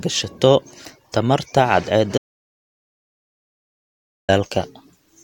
maalgashato tamarta cadceedda shidaalka.